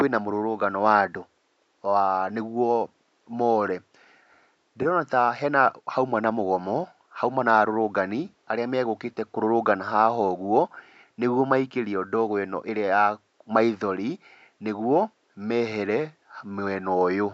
kwĩna mũrũrũngano wa andũ nĩguo more. Ndĩrona ta..nĩ hauma na mũgomo, hauma na arũrũngani arĩa megũkĩte kũrũrũngana haha ũguo, nĩguo maikĩrio ndogo ĩno ĩrĩa ya maithori nĩguo mehere mwena ũyũ.